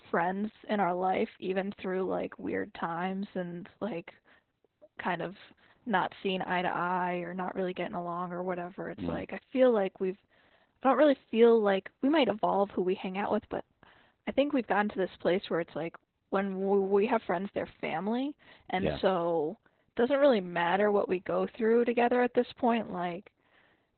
friends in our life even through like weird times and like kind of not seeing eye to eye or not really getting along or whatever. It's like I feel like we've I don't really feel like we might evolve who we hang out with, but I think we've gotten to this place where it's like when we have friends, they're family. And yeah. so doesn't really matter what we go through together at this point like